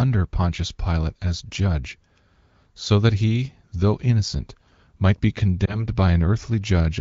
under Pontius Pilate as judge? So that he, though innocent, might be condemned by an earthly judge